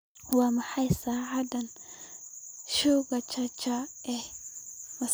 waa maxay saacadaha show Churchil ee